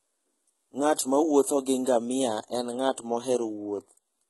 Ng'at mowuotho gi ngamia en ng'at mohero wuoth.